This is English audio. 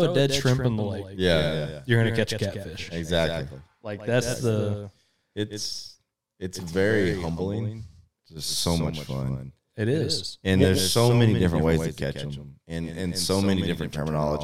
Throw a dead shrimp in the lake. Yeah, yeah. You're going to catch a catfish. Exactly. Like that's exactly. the. It's it's very humbling. just so much fun. It is. And well, there's so many different ways to catch them. And and so many different terminologies